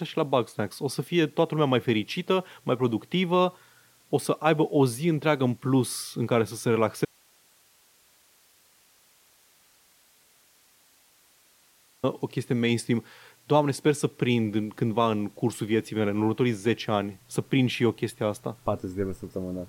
și la Bugsnax. O să fie toată lumea mai fericită, mai productivă, o să aibă o zi întreagă în plus în care să se relaxeze, devină o chestie mainstream. Doamne, sper să prind cândva în cursul vieții mele, în următorii 10 ani, să prind și eu chestia asta. 40 de săptămână